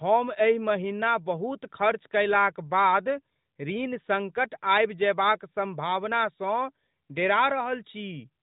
हम एहि महिना बहुत खर्च कयलाक बाद ऋण सङ्कट आबि जयबाक सम्भावनासँ डेरा रहल छी।